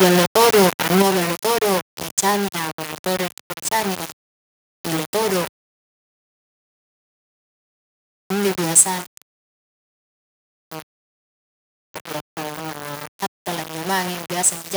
ballo todo, anua ballo todo cani a, ballo todo intu punna cani a, ile todo injo biasana punna nu-nu, loko-loko hattala injo mange biasa ni